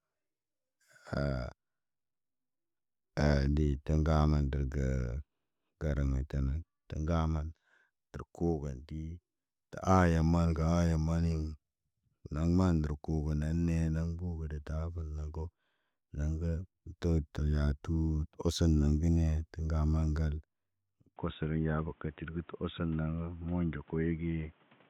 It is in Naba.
ha, tade tə ŋgama dəlgə. Garaŋg mə taman tə ŋgaman, tar koo gan ti. Ta aye malga ye maliŋg. Naŋg maandər ku ge ne nee naŋg pu gə de tabo zə ko. Naŋg kə tət yaatu osen naŋgə nee kə ŋgaman ŋgal. Kosoro yaa gə kətər gə tə oso naŋgə mɲɟo koigi.